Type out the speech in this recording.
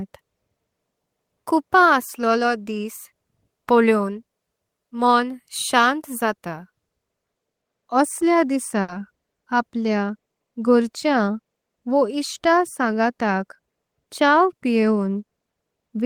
कुपाम असलो दिस पोलें मोंन शांत जात अशेल्या। दिसा आपल्या घोरच्यांव वा इच्छ्टा संगातांक। चाव पिवों